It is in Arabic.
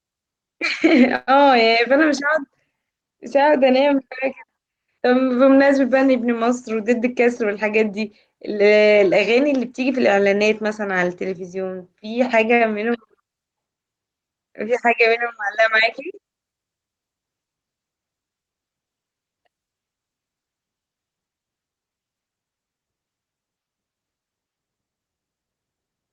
اه يعني فانا مش هقعد مش هقعد انام طب بمناسبة بقى إن ابن مصر وضد الكسر والحاجات دي ال- الأغاني اللي بتيجي في الإعلانات مثلا على التلفزيون في حاجة منهم في حاجة منهم معلقة معاكي